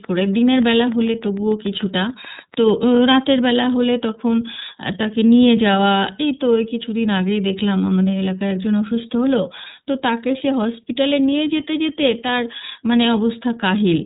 করে দিনের বেলা হলে তবুও কিছুটা তো আহ, রাতের বেলা হলে তখন আহ, তাকে নিয়ে যাওয়া এই তো এই কিছুদিন আগেই দেখলাম আমাদের এলাকায় একজন অসুস্থ হলো তো তাকে সে হসপিটালে নিয়ে যেতে যেতে তার মানে অবস্থা কাহিল